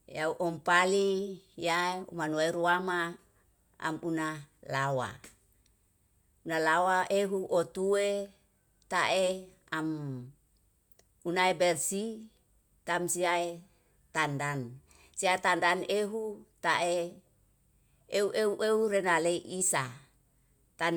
Eau om pali ya umanueru wama am una lawa, nalawa ehu otuwe tae am unai bersi tamsi ae tandan. Sia tandan ehu tae euw euw euw rena lei isa,